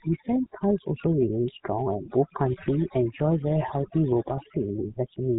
defence ties also remain strong and both country enjoy very healthy robust trade and investment